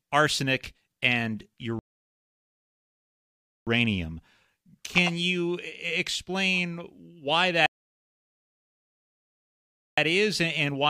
arsenic and uranium. Can you explain why that is and why